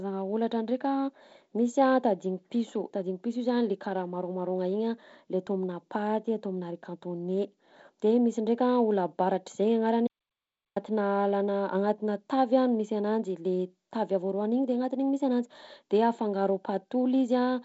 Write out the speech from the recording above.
holatra ndraika: misy a tadiny piso, tadiny piso izy a le karaha marron marron-gna igny a le atao aminà paty, atao aminà riz cantonais; de misy ndraika hola-baratra zay agnarany agnatinà alana agnatinà tavy a misy ananjy, le tavy avy ao aroany igny le agnatiny igny misy ananjy, de afangaro patoly izy a,